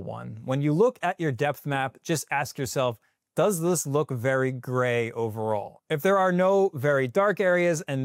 one. When you look at your depth map, just ask yourself, does this look very gray overall? If there are no very dark areas and